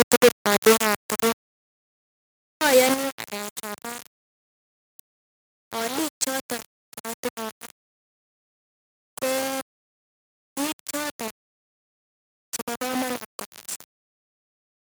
tugul olikab tuguk, oyoni ng'alechu amun olik choton chebo tuguk ko biik choton chebo komonut kot mising